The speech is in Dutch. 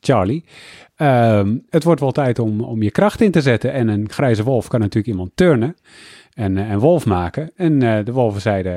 Charlie. Ehm, het wordt wel tijd om, om je kracht in te zetten. En een grijze wolf kan natuurlijk iemand turnen en, eh, en wolf maken. En eh, de wolven zeiden,